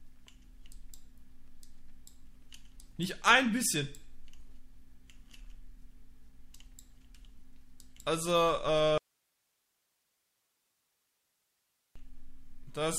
Nicht ein bisschen. Also, äh...